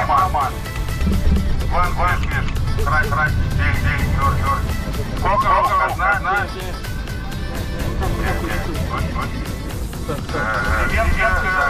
Роман. Иван Квеш. Красный, зелень. Сколько рук? Одна? А э, Кривенко